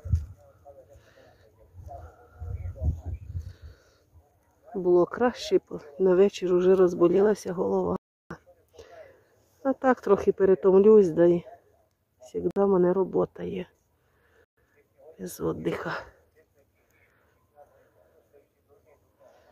Було краще, на вечір уже розболілася голова. А так трохи перетомлюсь, да й завжди в мене робота є. з віддиха.